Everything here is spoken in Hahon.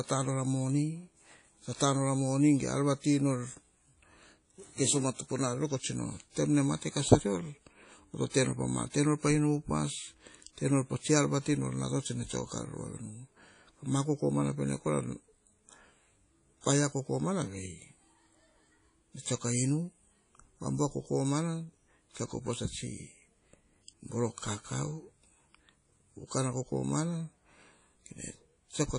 tata nor a moni, tata nor a moni ge ar vati nor. Kes vamatopo na rior, kene tsino, taim tsene mate kas a rior, te nor ma ar te nor pa inu va upas te nor pa tsi ar vati, te nor pa tsi ar vati nene tsiako, ka rior voa veni. Mona kokomona pene kora. Paia kokomana vei, tsiako a inu. Mio kokomana, tsiako